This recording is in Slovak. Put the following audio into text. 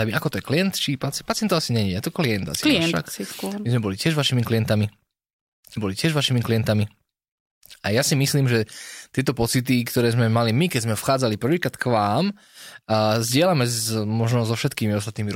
Ako to je klient? Či pacient? Pacient to asi nie je, to klient asi. Klient no však. si My sme boli tiež vašimi klientami. A ja si myslím, že tieto pocity, ktoré sme mali my, keď sme vchádzali prvýkrát k vám, a zdieľame s, možno so všetkými ostatnými